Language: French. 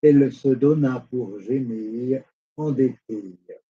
Elle se donna pour gênée, endettée.